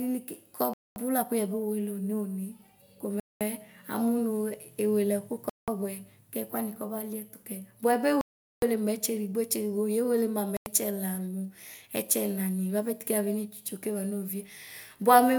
komɛ amʋ ewele ɛkʋ kɔbʋɛ kekʋ wani kɔba liɛtʋ kɛ bʋa ɛbewele ma ɛtsɛdigbo etsedigbo yewele ma mɛtsɛla ɛtsɛnani bʋapɛ kɛbane tsitso kɛbanovie bʋa mʋ